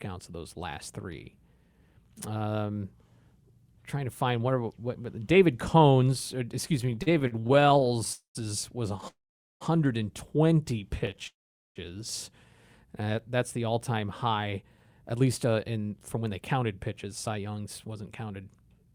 counts of those last three. Um, trying to find what, what David Cone's, excuse me, David Wells is, was 120 pitches. Uh, that's the all-time high, at least uh, in from when they counted pitches. Cy Young's wasn't counted.